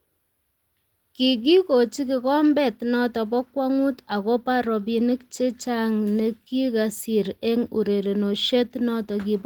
Kigigochi kikombet noto bo kwangut agoba robinik chechang negikasir eng urerenoshiet noto kibo